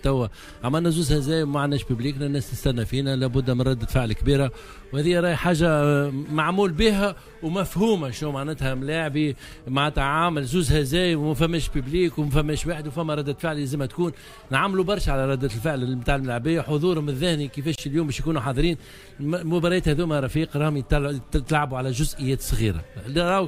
توا عملنا زوز هزاي ما عندناش بيبليك الناس تستنى فينا لابد من رده فعل كبيره وهذه راهي حاجه آه، معمول بها ومفهومه شنو معناتها ملاعبي مع تعامل زوز هزاي وما فماش بيبليك وما فماش واحد وفما رده فعل لازمها تكون نعملوا برشا على رده الفعل نتاع الملاعبيه حضورهم الذهني كيفاش اليوم باش يكونوا حاضرين المباريات هذوما رفيق راهم تلعبوا على جزئيات صغيره راهو